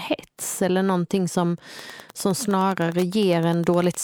hets eller någonting som, som snarare ger en dåligt